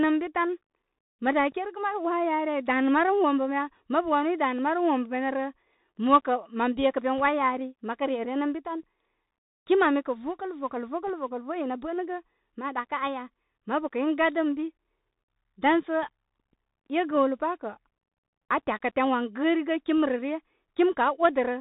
ən bitan, mə da kergə waa yari ai danə marəm wombəm ya mabu wanu i danə marəm wombəm ya rə mo kə' mən be kə ben 'way yari mə kə reren ən bi tan,. kim ami kə' fobarkələ'k, fobarkələ'k, fobarkələk, fobarkə'lə'k pobar in aa baturun nə gə, ma ɗakə aya, mabu kə in gadə ən bi dan sə e gəwtə pa kə' aa tyakə tyan wan gərigə' kim rə ryə kim kə' aa odə rə